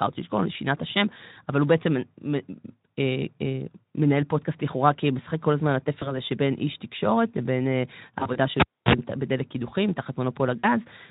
אותי לשקול, הוא שינה את השם, אבל הוא בעצם אה, אה, מנהל פודקאסט לכאורה, כי משחק כל הזמן על התפר שבין איש תקשורת לבין אה, העבודה שלו בדלק קידוחים, תחת מונופול הגז,